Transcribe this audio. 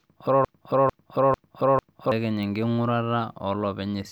Ore keibelekeny enking'urata oolopeny